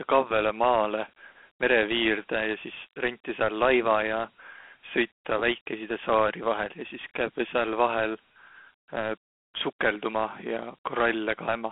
kavvõlõ maalõ, mere viirde ja sis rentiq sääl laiva ja sõitaq väikeiside saari vaihõl. Ja sis kävvüq sääl vaihõl sukõldumah ja korallõ kaemah.